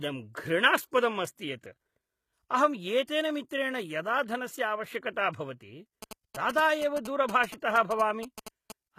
इदं घृणास्पदम् अस्ति यत् अहम् एतेन मित्रेण यदा धनस्य आवश्यकता भवति तदा एव दूरभाषितः भवामि,